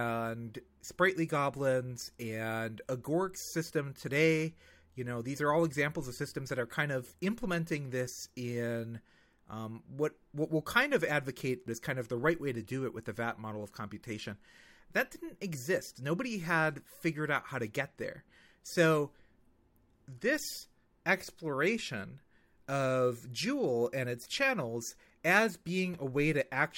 and Spritely goblins and agoric system today you know these are all examples of systems that are kind of implementing this in um, what what will kind of advocate is kind of the right way to do it with the VAT model of computation. That didn't exist. Nobody had figured out how to get there. So this exploration of Joule and its channels as being a way to actually